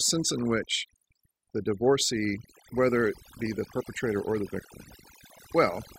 sense in which the divorcee, whether it be the perpetrator or the victim, well,